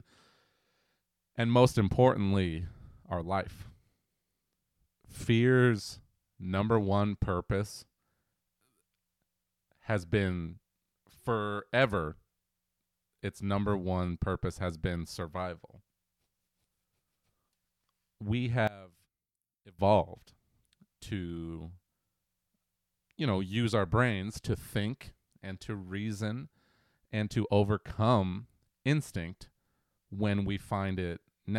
and most importantly, our life. Fears number one purpose has been forever its number one purpose has been survival. We have evolved to, you know, use our brains to think and to reason and to overcome instinct when we find it